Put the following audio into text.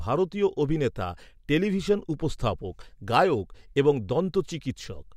ভারতীয় অভিনেতা, টেলিভিশন উপস্থাপক, গায়ক এবং দন্ত চিকিৎসক।